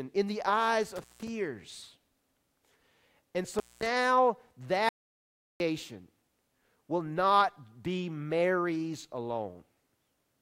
in the eyes peers. And so now that humiliation will not be Mary's alone